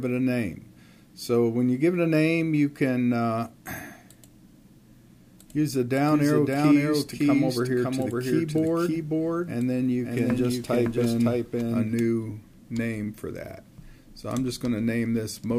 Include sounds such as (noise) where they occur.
it a name. So when you give it a name, you can uh, (clears throat) use the down arrow keys to come over here to the keyboard and then you can just type in a new name for that. So I'm just going to name this